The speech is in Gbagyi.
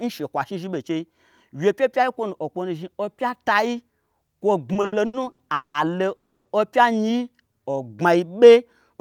n she kwashni zhni ɓe nchei wyepye pyai n kwonu okwo nu zhni opya tayi kwo gbmilo nu ailo opya nyiyi ogbmai be